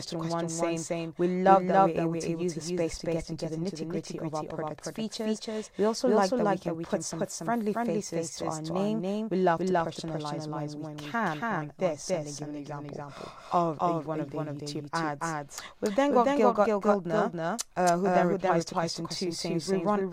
to question one, saying we love that we're able to use the space to get into the nitty gritty of our product's features. We also like that we can put some friendly faces to our name. We love to personalize when we can, like this, and they give an example of a, one of their YouTube ads. We've then got Gil- Gildner. Uh, who then replies to question two, saying, We